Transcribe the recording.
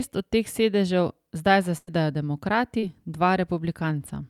od teh sedežev zdaj zasedajo demokrati, dva republikanca.